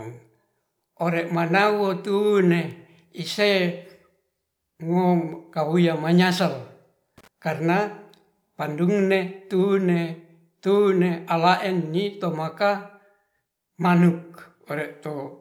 ore manawu tuneh ise ngo kahuya manyasel karna pangdungne tune tune alaen nyito maka manuk